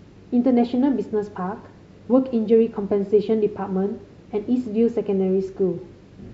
International Business Park Work Injury Compensation Department and East View Secondary School